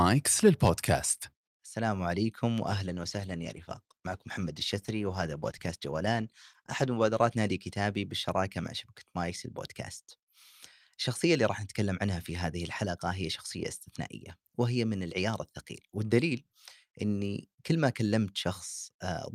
مايكس للبودكاست السلام عليكم وأهلا وسهلا يا رفاق معكم محمد الشثري وهذا بودكاست جولان أحد مبادرات نادي كتابي بالشراكة مع شبكة مايكس للبودكاست الشخصية اللي راح نتكلم عنها في هذه الحلقة هي شخصية استثنائية وهي من العيار الثقيل والدليل أني كل ما كلمت شخص آه،